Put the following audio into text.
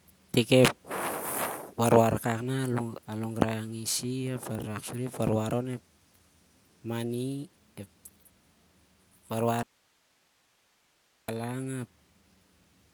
ep warwar akak na longrai angis ep warwar pitkalang ap